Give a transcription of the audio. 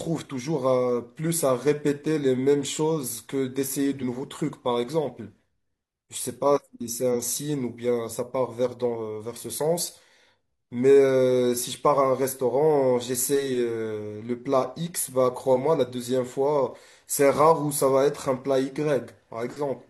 trouve toujours à, plus à répéter les mêmes choses que d'essayer de nouveaux trucs, par exemple. Je sais pas si c'est un signe ou bien ça part vers, dans, euh, vers ce sens, mais euh, si je pars à un restaurant, j'essaye euh, le plat X, bah, crois-moi, la deuxième fois, c'est rare où ça va être un plat Y, par exemple.